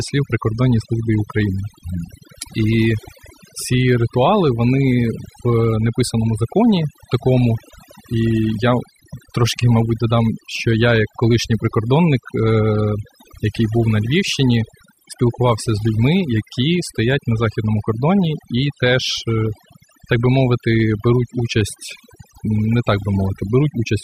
числі в прикордонній службі України. Угу. І ці ритуали, вони в неписаному законі, в такому, і я трошки, мабуть, додам, що я, як колишній прикордонник, е, який був на Львівщині, спілкувався з людьми, які стоять на західному кордоні, і теж, е, так би мовити, беруть участь, не так би мовити, беруть участь